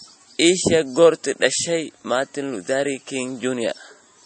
ii sheeg goortuu dhashay martin luther king junior